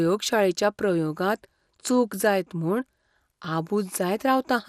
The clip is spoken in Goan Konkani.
प्रयोगशाळेच्या प्रयोगांत चूक जायत म्हूण आबूज जायत रावतां